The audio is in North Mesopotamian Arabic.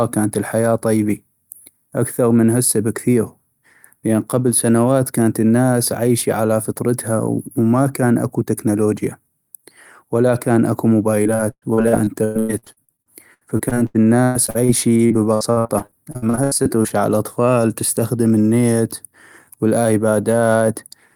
كانت الحياة طيبي اكثغ من هسه بكثيغ ، لأن قبل سنوات كانت الناس عيشي على فطرتها وما كان اكو تكنولوجيا ولا كان اكو موبايلات ولا انترنت فكانت الناس عيشي ببساطة ، أما هسه تغشع الاطفال تستخدم النت والايبادات